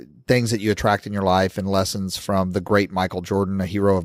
things that you attract in your life and lessons from the great Michael Jordan, a hero of